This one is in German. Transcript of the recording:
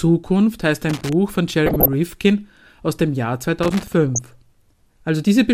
Zukunft heißt ein Buch von Jeremy Rifkin aus dem Jahr 2005. Also diese